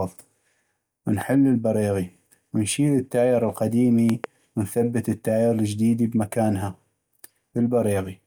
، ونحل البريغي ، ونشيل التاير القديمي ونثبت التاير الجديدي بمكانها بالبريغي